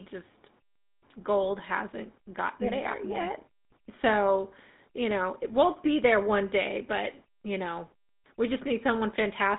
just, gold hasn't gotten there yet. So, you know, it won't be there one day, but, you know, we just need someone fantastic,